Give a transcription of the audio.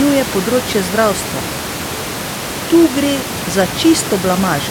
področje zdravstva: "Tu gre za čisto blamažo.